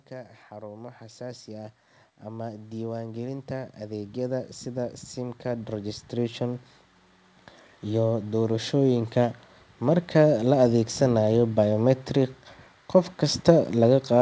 xarumo xasaasi ah, ama diiwaangelinta adeegyada sida SIM card registration iyo doorashooyinka. Marka la adeegsanayo biometric, qof kasta waxaa laga